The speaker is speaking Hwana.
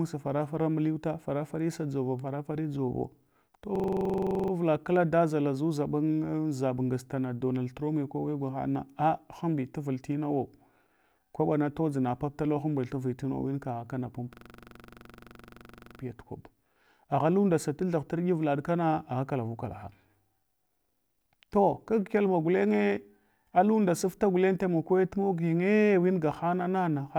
safana fara muluwutu, farafari sa dʒovo, daradari dʒovo to avla klada zala zu zaɓ ngastana donaltrump kowe gahang na ah hanbi tavultinawo, kwaɓa na todʒina paputala hambul taval hinawo winka pun piyat kwaɓa. agha lunda sa tathagh furmi avlaɗkana, agha kalavukala hanye, to kag kyalma gulenye, alunda sifta gulnye talmako tumaginye gahang nana nahange